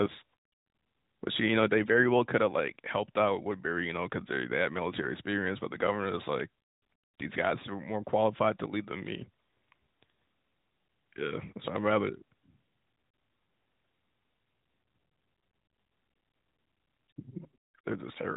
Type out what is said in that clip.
guys. Which you know they very well could have like helped out Woodbury, you know, because they they had military experience, but the governor is like these guys are more qualified to lead than me. Yeah, so I'd rather they're just